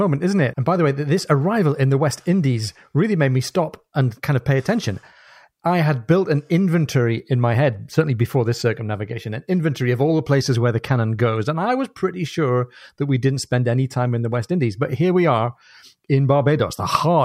moment, isn't it? And by the way, this arrival in the West Indies really made me stop and kind of pay attention. I had built an inventory in my head, certainly before this circumnavigation, an inventory of all the places where the canon goes. And I was pretty sure that we didn't spend any time in the West Indies. But here we are in Barbados, the heart